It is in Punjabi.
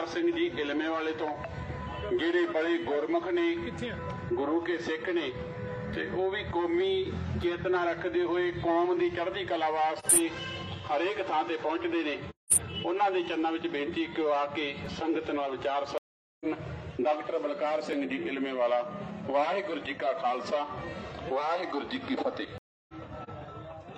ਸਿੰਘ ਜੀ ਇਲਮੇ ਵਾਲੇ ਤੋਂ ਜਿਹੜੇ ਬੜੇ ਗੁਰਮਖ ਨੇ ਗੁਰੂ ਕੇ ਸਿੱਖ ਨੇ ਤੇ ਉਹ ਵੀ ਕੌਮੀ ਚੇਤਨਾ ਰੱਖਦੇ ਹੋਏ ਕੌਮ ਦੀ ਚੜ੍ਹਦੀ ਕਲਾ ਵਾਸਤੇ ਹਰੇਕ ਥਾਂ ਤੇ ਪਹੁੰਚਦੇ ਨੇ ਉਹਨਾਂ ਦੇ ਚੰਨਾਂ ਵਿੱਚ ਬੇਨਤੀ ਕਿ ਆ ਕੇ ਸੰਗਤ ਨਾਲ ਵਿਚਾਰ ਸਾਂਝੇ ਕਰਨ ਡਾਕਟਰ ਬਲਕਾਰ ਸਿੰਘ ਜੀ ਇਲਮੇ ਵਾਲਾ ਵਾਹਿਗੁਰੂ ਜੀ ਕਾ ਖਾਲਸਾ ਵਾਹਿਗੁਰੂ ਜੀ ਕੀ ਫਤਿਹ